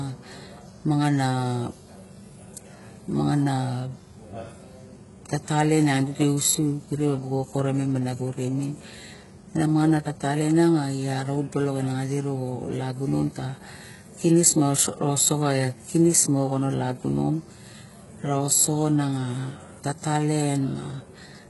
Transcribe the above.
mangana tata liendi usu kirip arakoko revime me nago ravimem nangana tatalien niang i varaut balok ulagunon kinis ma osexo una na tatalien ma